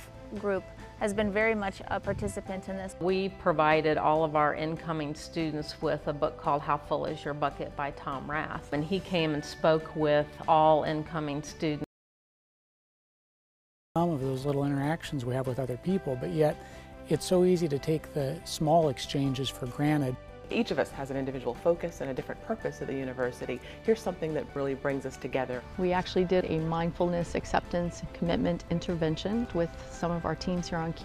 group has been very much a participant in this. We provided all of our incoming students with a book called How Full Is Your Bucket by Tom Rath. And he came and spoke with all incoming students. sum of those little interactions we have with other people, but yet it's so easy to take the small exchanges for granted. Each of us has an individual focus and a different purpose at the university. Here's something that really brings us together. We actually did a mindfulness acceptance commitment intervention with some of our teams here on